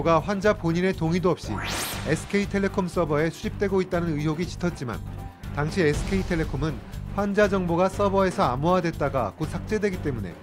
환자 본인의 동의도 없이 SK텔레콤 서버에 수집되고 있다는 의혹이 짙었지만 당시 SK텔레콤은 환자 정보가 서버에서 암호화됐다가 곧 삭제되기 때문에